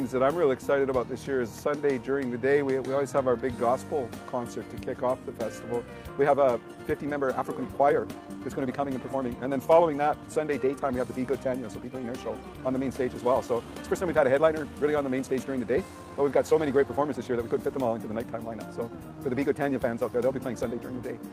that I'm really excited about this year is Sunday during the day, we, we always have our big gospel concert to kick off the festival. We have a 50 member African choir that's going to be coming and performing. And then following that, Sunday daytime, we have the Be Good Tanya, so be doing their show on the main stage as well. So it's the first time we've had a headliner really on the main stage during the day. But we've got so many great performers this year that we couldn't fit them all into the nighttime lineup. So for the Be Good Tanya fans out there, they'll be playing Sunday during the day.